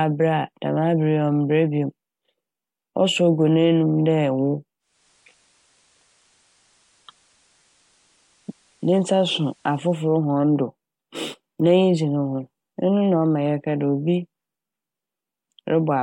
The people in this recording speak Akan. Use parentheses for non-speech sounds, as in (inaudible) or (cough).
ɔabrɛ a dɛm aber yi ɔmmbrɛ biom. Ɔsɔ gu n'anum dɛ wo, ne nsa so afofor hɔn do (hesitation) n'enyi gye no ho ɔno na ɔma yɛka dɛ obi robɔ